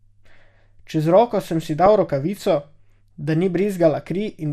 Čez roko sem si dal rokavico, da ni brizgala kri in